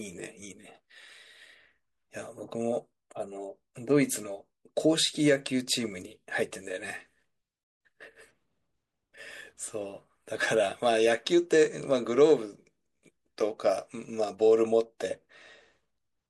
いね、いいね。いや、僕も、あの、ドイツの公式野球チームに入ってんだよね。そう。だから、まあ野球って、まあグローブとか、まあボール持って、